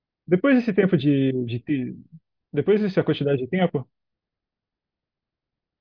Depois desse tempo de, de, te- Depois dessa quantidade de tempo,